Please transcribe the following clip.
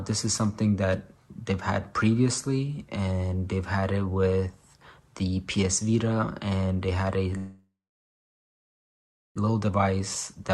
this is something that they've had previously and they've had it with the PS Vita and they had a little device that